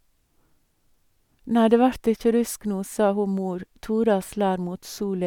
Nei, det vert ikkje rusk no, sa ho mor, tora slær mot soli.